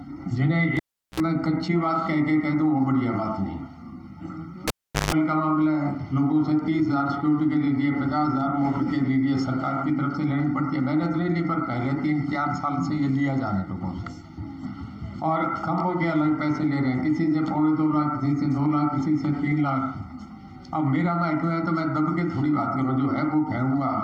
जिन्हें मैं कच्ची बात कह के कह दूँ वो बढ़िया बात नहीं ट्यूबवेल का मामला है लोगों से तीस हज़ार सिक्योरिटी के दे दिए पचास हज़ार मोटर के दे दिए सरकार की तरफ से लेनी पड़ती है मेहनत लेने पर पहले तीन चार साल से ये लिया जा रहा है लोगों से और कम हो गया अलग पैसे ले रहे हैं किसी से पौने दो लाख किसी से दो लाख किसी से तीन लाख अब मेरा महत्व है तो मैं दब के थोड़ी बात करूँ जो है वो कहूँगा